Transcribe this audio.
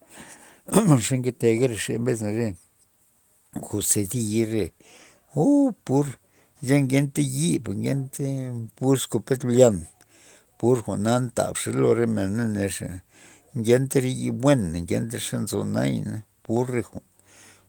xe nketega re xaya mbes re juzadiy ooo pur ngenta yiba ngenta pur ezkopet nlyan pur jwa'na ntabxa lo re mena na exa ngenta re yib buena ngenta xe nzo naypur re jwa'n-